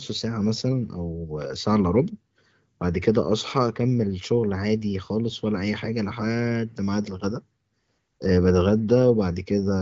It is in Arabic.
نص ساعة مثلا أو ساعة إلا ربع بعد كده أصحى أكمل شغل عادي خالص ولا أي حاجة لحد ميعاد الغدا آه، بتغدى وبعد كده